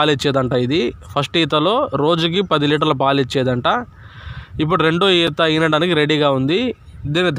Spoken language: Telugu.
పాలు ఇచ్చేదంట ఇది ఫస్ట్ ఈతలో రోజుకి పది లీటర్ల పాలు ఇచ్చేదంట ఇప్పుడు రెండో ఈత ఈనడానికి రెడీగా ఉంది దీని